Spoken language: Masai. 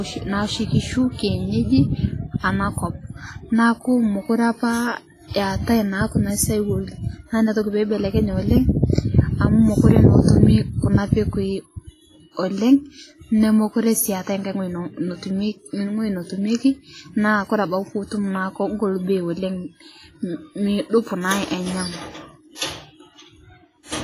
noshi kishu kienyeji ana kop naaku mokure apa eatai naa kuna saiwali naa inia toki peibelekenye oleng' amu mokure naa etumii kuna pekui oleng' nomokure sii eatai ng'ai ng'oji , ng'oji notumekii naa kore abaki tinitum naa kogol bei oleng' mudup naa ainyegu.